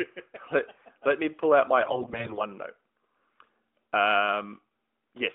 let, let me pull out my old man OneNote. Um, yes,